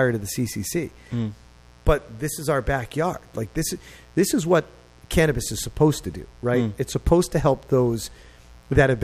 of the CCC. Mm. But this is our backyard. Like this, this is what cannabis is supposed to do, right? Mm. It's supposed to help those that have